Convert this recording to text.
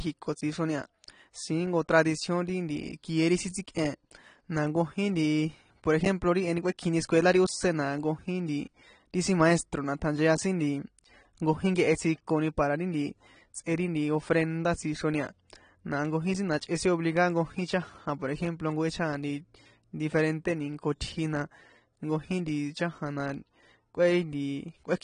mexico tsixroni a siín jnko tradición ri nti kie ri sin tsíkꞌen na jnkojin nti por ejemplo ri jeheni kuékjini escuela ri ósé na jnkojín nti nti ti sin maestro na tjanchia sin nti nkojín nkehe tsjijikoni para ri nti tsꞌe ri nti ofrenda tsixroni a na nkojín sin na ichꞌe sin obligar nkojín chájan por ejemplo nkojín chajan nti diferente ni̱nko itji na nkojin chajan nankꞌue nti